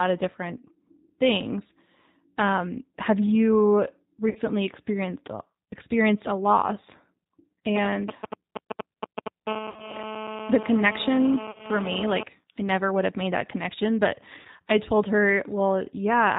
of different things. Um, have you recently experienced experienced a loss and the connection for me like I never would have made that connection but I told her well yeah